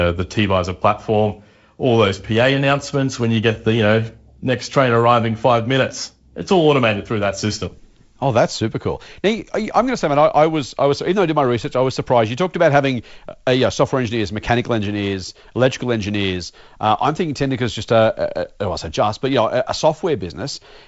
know, the T-Visor platform. All those PA announcements when you get the, you know, next train arriving five minutes. It's all automated through that system. Oh, that's super cool. Now, I'm going to say, man, I, I, was, I was, even though I did my research, I was surprised. You talked about having uh, yeah, software engineers, mechanical engineers, electrical engineers. Uh, I'm thinking Tehnika is just a, a, well, I say just, but you know, a, a, software business.